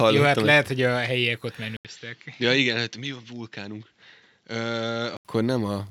hallottam. Jó, hát lehet, hogy a helyiek ott menőztek. Ja, igen, hát mi a vulkánunk? Ö, akkor nem a